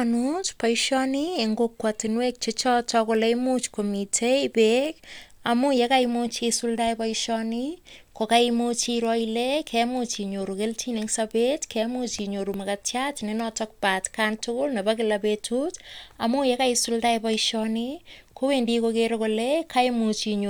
kamanut boisioni eng kokwatunwek che choto kole imuch komite beek, amu ye kaimuch isuldae boisioni ko kaimuch iro ile kemuch inyoru kelchin eng sobet, kemuch inyoru mkatiat ne notok pat kan tugul nebo kila betut. Amu ye kaisuldae boisioni, kowendi kogere kole kaimuch